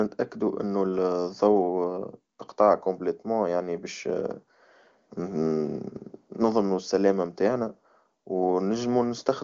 نتأكدو إنو الظو انقطع كومبليتمو يعني، باش نظمنو السلامة متاعنا ونجمو نستخدمو